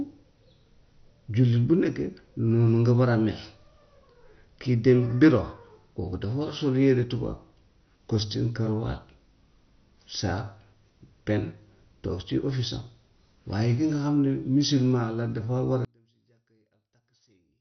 jullit bu nekk noonu nga war a mel. Kiy dem bureau kooku dafa war a sol yére tubaab, costume karawaat, sac, pen, toog ci office(am). Waaye ki nga xam ne musulman la dafa war dem si jàkka yi ak takk sëy yi,